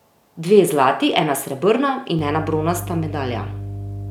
Dve zlati, ena srebrna in ena bronasta medalja.